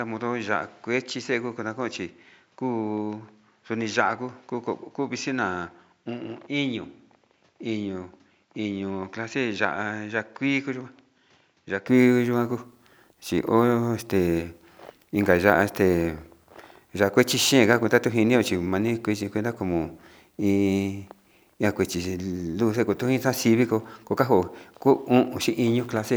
ya'a kue chi seco nakonchi kuu kuni ya'á ko kuku ku vixi na'a iño iño iño clase ya'á ya'á kuiyo ya'a kui kunajo chi ho este inka ya'á este ya'a kuechi xhenka inka xhineo este mani kuenta como iin lakuechi luu kuenta xa'a xii kii viko konjako ko'o o'o iño clase